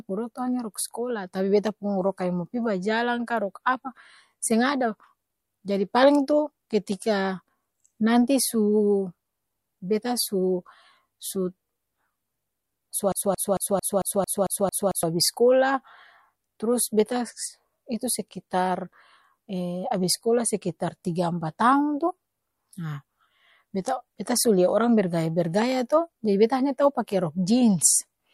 pung rok tu hanya rok s'kola, tapi beta pung rok kaya mo pi bajalang kaa rok apa, seng ada, jadi paleng tu, ketikaa nanti su beta su su su-abis abis s'kola, trus beta, itu sekitar abis s'kola sekitar tiga ampa taong to aa beta beta-su lia orang bergaya-bergaya to, jadi beta hanya tau pake rok jins.